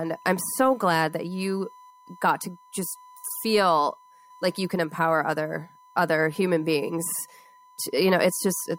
I'm so glad that you got to just feel like you can empower other other human beings to, you know it's just it's